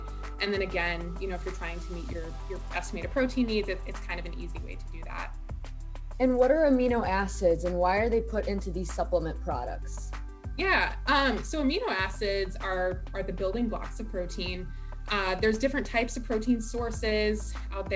And then again, you know, if you're trying to meet your, your estimated protein needs, it, it's kind of an easy way to do that. And what are amino acids and why are they put into these supplement products? Yeah, um, so amino acids are, are the building blocks of protein. Uh, there's different types of protein sources out